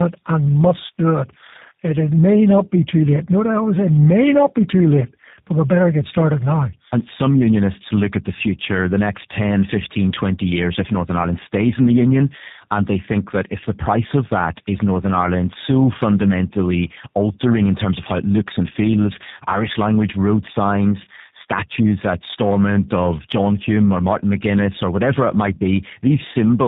it and must do it and it may not be too late. No, I always say, may not be too late, but we better get started now. And some unionists look at the future, the next 10, 15, 20 years, if Northern Ireland stays in the Union, and they think that if the price of that is Northern Ireland so fundamentally altering in terms of how it looks and feels, Irish language road signs, statues at Stormont of John Hume or Martin McGuinness or whatever it might be, these symbols,